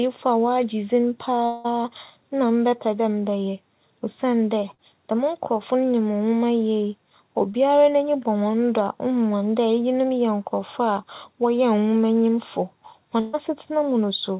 a wͻagye dzin paa nna mebɛpɛ dɛ mebɛyɛ osiandɛ dɛm nkorͻfo no nyim nwoma yie. Obiara n'enyi bͻ hͻn do a ohu hͻn dɛ iyinom yɛ nkorͻfo a wͻyɛ nwomanyimfo. Hͻn asetsena mu so,